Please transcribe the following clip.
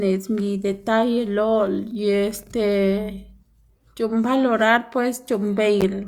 xneꞌdz mgiy detalle lolá y este c̲h̲uꞌnn valorar pues, c̲h̲uꞌnnbeylá